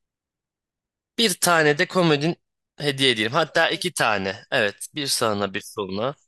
bir tane de komodin hediye edeyim. Hatta iki tane. Evet, bir sağına bir soluna.